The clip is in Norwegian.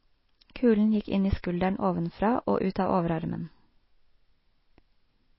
Kulen gikk inn i skulderen ovenfra og ut av overarmen.